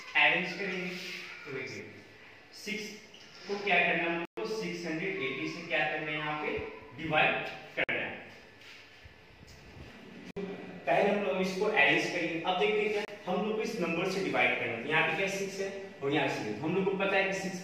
arrange करेंगे तो देखिए 6 को क्या करना है हमको 680 से क्या करना है यहां पे डिवाइड करना है तो पहले हम लोग इसको एडजस्ट करेंगे अब देखते हैं क्या हम लोग को इस नंबर से डिवाइड करना है तो यहाँ पे क्या सिक्स है और यहाँ से हम लोग को पता है कि सिक्स